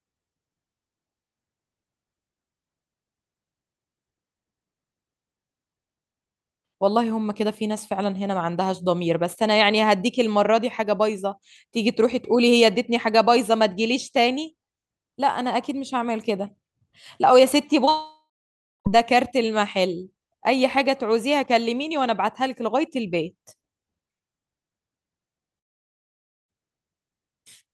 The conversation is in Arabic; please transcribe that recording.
والله هم كده في ناس فعلا هنا ما عندهاش ضمير بس انا يعني هديك المرة دي حاجة بايظة تيجي تروحي تقولي هي ادتني حاجة بايظة ما تجيليش تاني لا انا اكيد مش هعمل كده لا يا ستي ده كارت المحل اي حاجة تعوزيها كلميني وانا ابعتها لك لغاية البيت